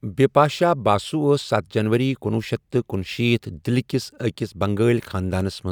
بِپاشا باسُو ٲس ستھَ جنوٕری کنُۄہ شیتھ تہٕ کنشیٖتھ دِلہِ کِس أکِس بنٛگٲلۍ خانٛدانَس